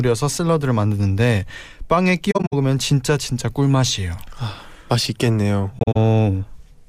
샐러드를 만드는데 빵에 끼워 먹으면 진짜 진짜 꿀맛이에요. 아, 맛있겠네요. 오. 어.